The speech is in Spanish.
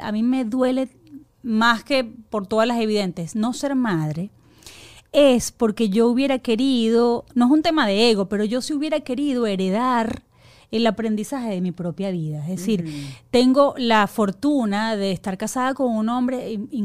a mí me duele más que por todas las evidentes, no ser madre, es porque yo hubiera querido, no es un tema de ego, pero yo sí hubiera querido heredar el aprendizaje de mi propia vida. Es decir, tengo la fortuna de estar casada con un hombre